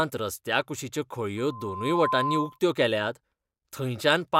रस्त्या कुशिच्यो खळयो दोनूय वटांनी उक्त्यो केल्यात. थंयच्यान